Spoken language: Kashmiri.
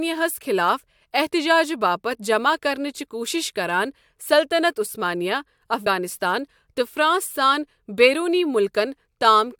ہس خِلاف احتجاجہِ باپت جمع کرنٕچہِ کوٗشش كران سلطنت عُثمانیہ، افغانستان تہٕ فرانس سان بیروُنی مُلكن تام